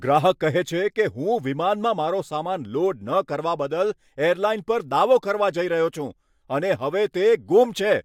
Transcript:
ગ્રાહક કહે છે કે, હું વિમાનમાં મારો સામાન લોડ ન કરવા બદલ એરલાઇન પર દાવો કરવા જઈ રહ્યો છું અને હવે તે ગુમ છે.